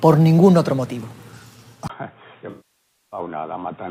por ningún otro motivo. Yo una dama tan